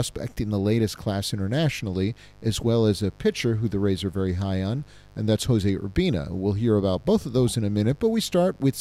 prospect in the latest class internationally, as well as a pitcher who the Rays are very high on, and that's Jose Urbina. We'll hear about both of those in a minute, but we start with